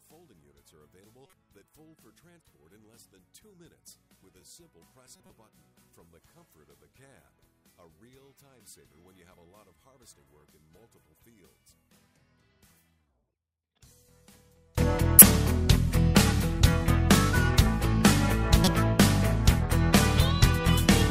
folding units are available that fold for transport in less than two minutes with a simple press of a button from the comfort of the cab. A real time saver when you have a lot of harvesting work in multiple fields.